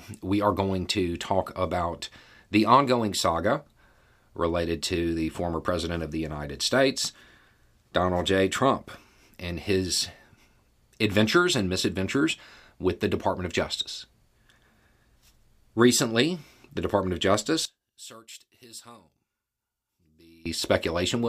we are going to talk about the ongoing saga related to the former President of the United States, Donald J. Trump, and his adventures and misadventures with the Department of Justice. Recently, the Department of Justice searched his home. The speculation